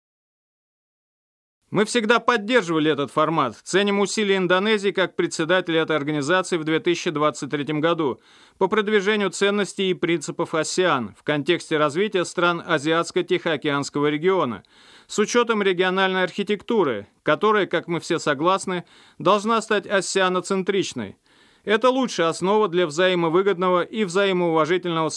Мы всегда поддерживали этот формат, ценим усилия Индонезии как председателя этой организации в 2023 году по продвижению ценностей и принципов АСИАН в контексте развития стран Азиатско-Тихоокеанского региона с учетом региональной архитектуры, которая, как мы все согласны, должна стать асианоцентричной. Это лучшая основа для взаимовыгодного и взаимоуважительного